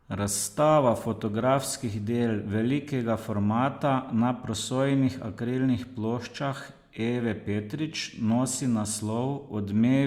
Razstava fotografskih del velikega formata na prosojnih akrilnih ploščah Eve Petrič nosi naslov Odmevi